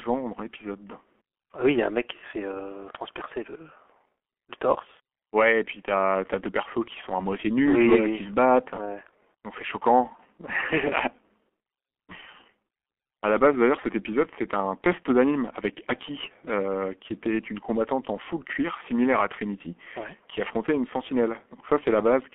présent dans l'épisode. Ah oui, il y a un mec qui se fait euh, transpercer le, torse. Ouais, et puis t'as as deux persos qui sont à moitié nus, qui se battent. Donc c'est choquant. à la base, d'ailleurs, cet épisode, c'est un test d'anime avec Aki, euh, qui était une combattante en full cuir, similaire à Trinity, qui affrontait une sentinelle. Donc ça, c'est la base qui